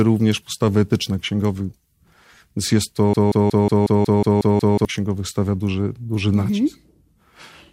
również postawy etyczne księgowych. Więc jest to, Księgowych stawia duży, duży mhm. nacisk.